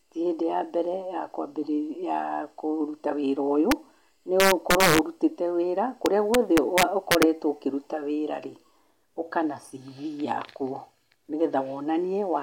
ti hĩndĩ ya mbere ya kwambĩrĩria ya kũruta wĩra ũyũ, no ũkorwo ũrutĩte wĩra kũrĩa guothe ũkoretwo ũkĩruta wĩra-rĩ, ũka na civi yakuo nĩgetha wonanie